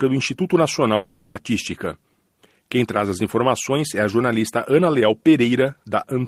pelo Instituto Nacional Estatística. Quem traz as informações é a jornalista Ana Leal Pereira, da